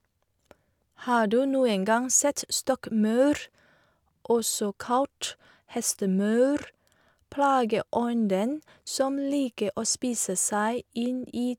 Har du noen gang sett stokkmaur, også kalt hestemaur, plageånden som liker å spise seg inn i